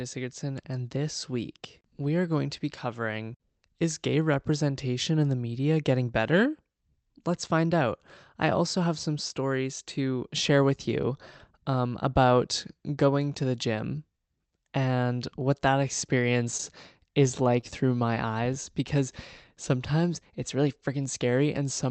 Sigurdson, and this week we are going to be covering Is gay representation in the media getting better? Let's find out. I also have some stories to share with you um, about going to the gym and what that experience is like through my eyes because sometimes it's really freaking scary, and